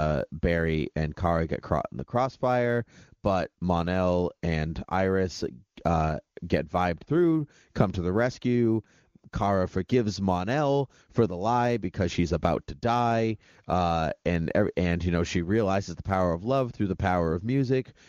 Barry and Kara get caught in the crossfire, but Mon-El and Iris uh, get vibed through, come to the rescue. Kara forgives Mon-El for the lie because she's about to die, uh, and and you know she realizes the power of love through the power of music,